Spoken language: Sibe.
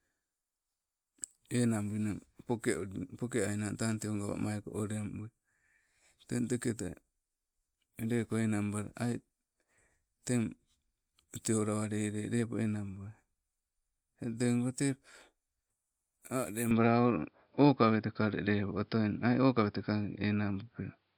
enanbuinang poke ainang, tang te oga. Wamaiko olembui. Teng teketa, leko aii, te olowalele lepo enangbuaii, eng tegote aleba okaweteka le lelu otain ai okaweteka enang bupe